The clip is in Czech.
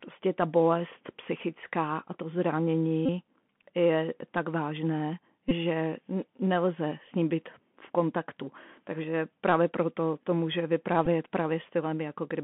Prostě ta bolest psychická a to zranění je tak vážné, že nelze s ním být v kontaktu. Takže právě proto to může vyprávět právě stylem, jako